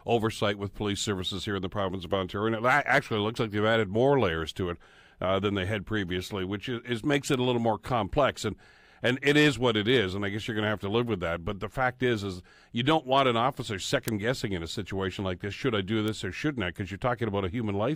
oversight with police services here in the province of Ontario, and it actually looks like they've added more layers to it uh, than they had previously, which is, is makes it a little more complex and and it is what it is, and I guess you're going to have to live with that. But the fact is, is you don't want an officer second guessing in a situation like this. Should I do this or shouldn't I? Because you're talking about a human life